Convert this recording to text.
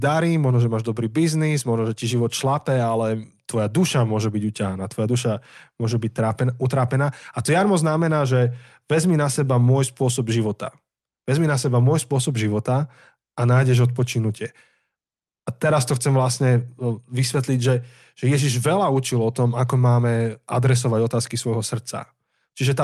darí, možno, že máš dobrý biznis, možno, že ti život šlape, ale tvoja duša môže byť uťahaná, tvoja duša môže byť trápen, utrápená. A to jarmo znamená, že vezmi na seba môj spôsob života. Vezmi na seba môj spôsob života a nájdeš odpočinutie. A teraz to chcem vlastne e, vysvetliť, že, že Ježiš veľa učil o tom, ako máme adresovať otázky svojho srdca. Čiže tá